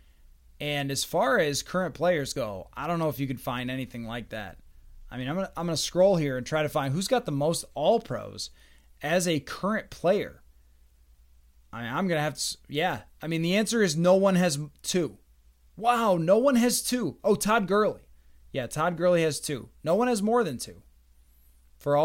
And as far as current players go, I don't know if you could find anything like that. I mean, I'm gonna I'm gonna scroll here and try to find who's got the most All Pros as a current player. I mean, I'm gonna have to. Yeah, I mean, the answer is no one has two. Wow, no one has two. Oh, Todd Gurley. Yeah, Todd Gurley has two. No one has more than two for All